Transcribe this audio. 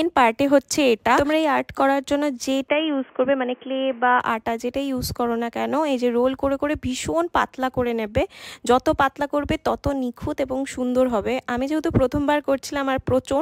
পার্টে হচ্ছে এটা তোমরা এই আর্ট করার জন্য যেটাই ইউজ করবে মানে ক্লে বা আটা যেটাই ইউজ করো না কেন এই যে রোল করে করে ভীষণ পাতলা করে নেবে যত পাতলা করবে তত নিখুঁত স্মুথ এবং সুন্দর হবে আমি যেহেতু প্রথমবার করছিলাম আর প্রচণ্ড